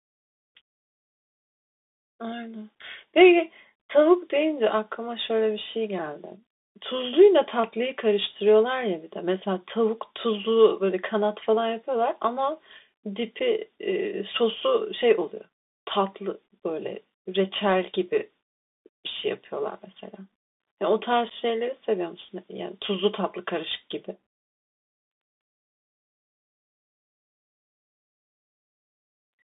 Aynen. Peki, tavuk deyince aklıma şöyle bir şey geldi. Tuzluyla tatlıyı karıştırıyorlar ya bir de. Mesela tavuk tuzlu böyle kanat falan yapıyorlar ama dipi e, sosu şey oluyor. Tatlı böyle reçel gibi bir şey yapıyorlar mesela. Yani o tarz şeyleri seviyor musun? Yani tuzlu tatlı karışık gibi.